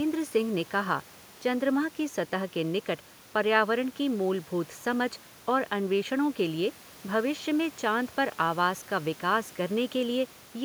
सिंह ने कहा, चंद्रमा की सतह के निकट पर्यावरण की मूलभूत समझ और अन्वेषणों के लिए भविष्य में चाँद पर आवास का विकास करने के लिए ये